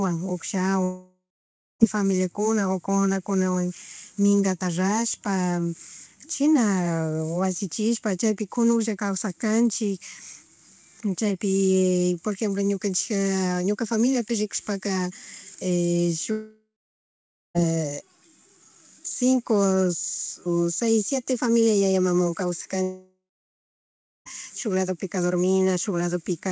ugshawan familiakuna o comunakunawan mingata rashpa china wasichishpa kunuklal kawsarkanchik chaypi por jemplo ñukanchija, ñuka familiapi rikushpaka shuk, cinco, o seis, siete familiakuna yaya, mamawan kawsagkanchik shuk ladopika dormina shuk ladopika,